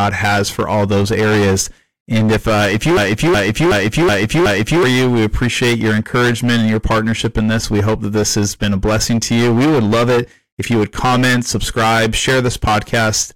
has for all those areas. And if, uh, if you you. We appreciate your encouragement and your partnership in this. We hope that this has been a blessing to you. We would love it if you would comment, subscribe, share this podcast,